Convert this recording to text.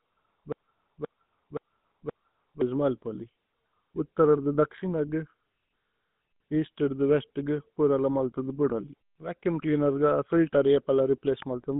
ഉസേ। മല്പലി ഉത്ഥര് അര്ദു ദക്ശിന് അഗു ഏഅസ്ത് ധേ വേസ്ത്। കു പുരല മല്ഥു ധു ബുദലി വചൂമ് ച്ലേഅനേര് ഗ। ഫില്തേര് അഏ പല രേപ്ലചേ മല്ഥു